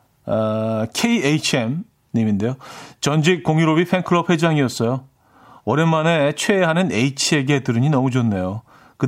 아, KHM님인데요. 전직 공유로비 팬클럽 회장이었어요. 오랜만에 최애하는 H에게 들으니 너무 좋네요. 그